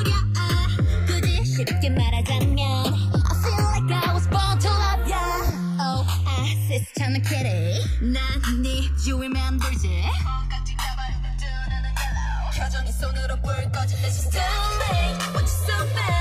This time I'm kidding 난네 주위를 맴돌지 콩깍지 가발에 뜬 하는 yellow 켜져 네 손으로 불 꺼질 때 Still late, want you so bad